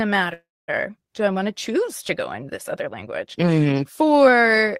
the matter. Do I want to choose to go into this other language? Mm-hmm. For